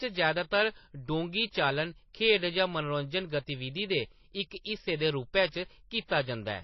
च जैदातर डोंगी चालन, खेढ जां मनोरंजक गतिविधि दे इक हिस्से दे रूपै च कीता जंदा